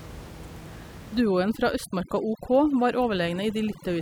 Duoen fra Østmarka OK var overlegne i de litauiske